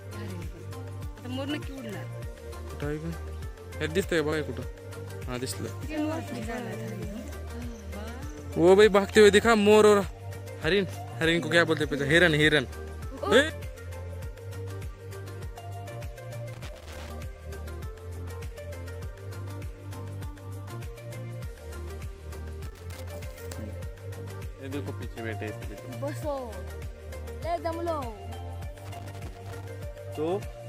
तो हाँ, वो भाई भागते हुए दिखा मोर और हरिन हरिन को क्या बोलते हैं हिरन हिरन